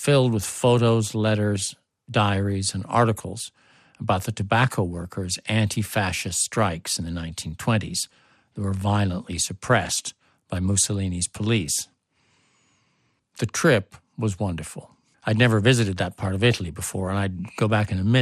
filled with photos, letters, diaries, and articles about the tobacco workers' anti fascist strikes in the 1920s that were violently suppressed by Mussolini's police. The trip was wonderful. I'd never visited that part of Italy before, and I'd go back in a minute